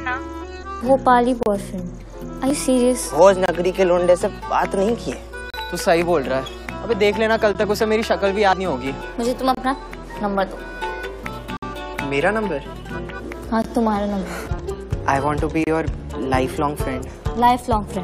now. भोपाली boyfriend are you serious Bhoj Nagri के लोंडे से बात नहीं की है तू सही बोल रहा है अबे देख लेना कल तक उसे मेरी शक्ल भी याद नहीं होगी मुझे तुम अपना नंबर दो मेरा नंबर हाँ तुम्हारा number I want to be your lifelong friend lifelong friend